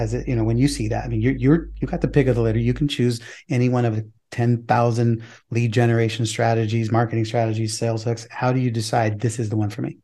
as it, you know when you see that I mean you're you're you got the pick of the litter you can choose any one of the 10,000 lead generation strategies marketing strategies sales hooks how do you decide this is the one for me